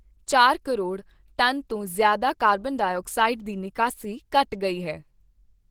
ਚਾਰ ਕਰੋੜ ਟਨ ਤੋਂ ਜ਼ਿਆਦਾ ਕਾਰਬਨ ਡਾਈਔਕਸਾਈਡ ਦੀ ਨਿਕਾਸੀ ਘਟ ਗਈ ਹੈ।